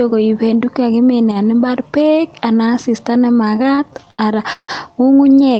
koiben tukuk chekakimin mbar beek anan asista nemakat anan ng'ung'unyek